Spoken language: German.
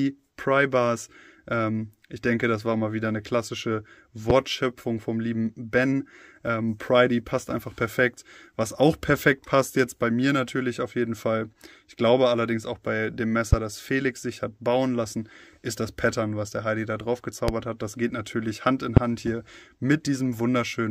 Pry Bars, ähm, ich denke, das war mal wieder eine klassische Wortschöpfung vom lieben Ben. Ähm, Pridey passt einfach perfekt. Was auch perfekt passt, jetzt bei mir natürlich auf jeden Fall. Ich glaube allerdings auch bei dem Messer, das Felix sich hat bauen lassen, ist das Pattern, was der Heidi da drauf gezaubert hat. Das geht natürlich Hand in Hand hier mit diesem wunderschönen